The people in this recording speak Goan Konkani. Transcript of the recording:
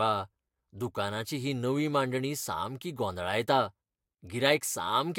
दुकानाची ही नवी मांडणी सामकी गोंदळायता. गिरायक सामके